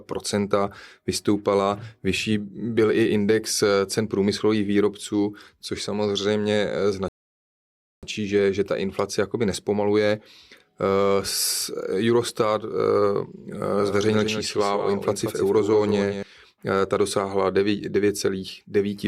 8,2% vystoupala, vyšší byl i index cen průmyslových výrobců, což samozřejmě značí, že, že ta inflace jakoby nespomaluje. Eh, eh, Eurostat eh, zveřejnil čísla o inflaci v eurozóně, ta dosáhla 9,9%,